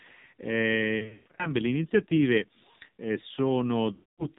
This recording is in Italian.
Eh, entrambe le iniziative eh, sono dovute